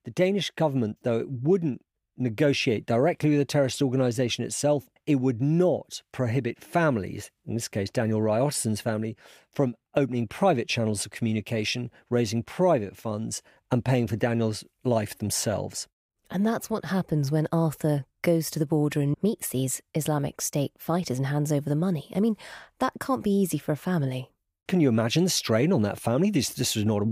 the Danish government, though it wouldn't negotiate directly with the terrorist organization itself, it would not prohibit families, in this case Daniel Rye Ottosen's family, from opening private channels of communication, raising private funds, and paying for Daniel's life themselves. And that's what happens when Arthur goes to the border and meets these Islamic State fighters and hands over the money. I mean, that can't be easy for a family. Can you imagine the strain on that family? This, this was not a